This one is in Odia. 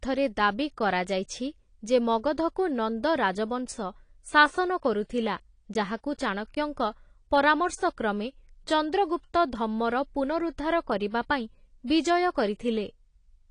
ଗ୍ରନ୍ଥରେ ଦାବୀ କରାଯାଇଛି ଯେ ମଗଧକୁ ନନ୍ଦ ରାଜବଂଶ ଶାସନ କରୁଥିଲା, ଯାହାକୁ ଚାଣକ୍ୟଙ୍କ ପରାମର୍ଶକ୍ରମେ ଚନ୍ଦ୍ରଗୁପ୍ତ ଧମ୍ମର ପୁନରୁଦ୍ଧାର କରିବା ପାଇଁ ବିଜୟ କରିଥିଲେ ।